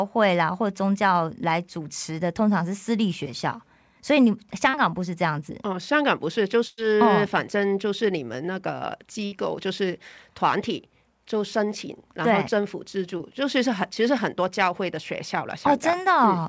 会啦或宗教来主持的，通常是私立学校。所以你香港不是这样子？哦，香港不是，就是反正就是你们那个机构就是团体。就申请，然后政府资助，就是是很，其实很多教会的学校了。哦，真的，